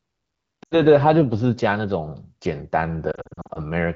对对，它就不是加那种简单的那种 American